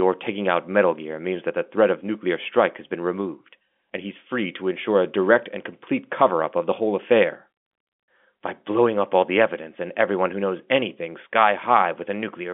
Your taking out Metal Gear means that the threat of nuclear strike has been removed, and he's free to ensure a direct and complete cover up of the whole affair. By blowing up all the evidence and everyone who knows anything sky high with a nuclear